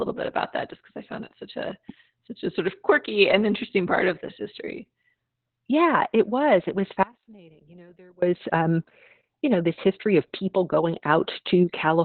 little bit about that, just because I found it such a such a sort of quirky and interesting part of this history. Yeah, it was. It was was, um, you know, this history of people going out to